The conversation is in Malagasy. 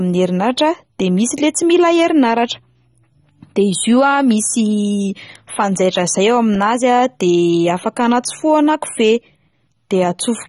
amin'ny herinaratra, de misy le tsy mila herinaratra, de izy io a misy fanjaitra zay eo aminazy a de afaka anatsofohana kofehy, de atsofoka